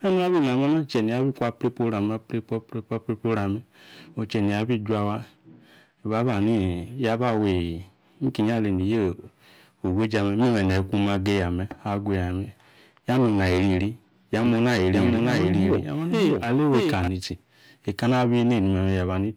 e̱me̱ nung aabi name̱ na che niya biku aprepwa oru me̱ aprepwa aprepwa oru me̱ onkie niabi juawa, nibu aba hanii, yaba wii inkinyi aleni yi o ogoja me me̱me̱ ne̱yi ikwom ageya me̱ agoya me̱. Ya nona yiriri, ya mo̱na yiriri nami ani fuo, eye, alewu ekanitsi? Ekana aabi neni me̱me̱ yami ani